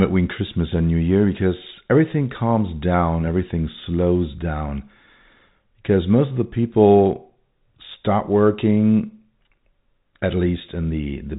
between Christmas and New Year because everything calms down, everything slows down. Because most of the people start working, at least in the, the